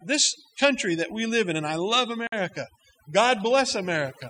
this country that we live in, and I love America. God bless America.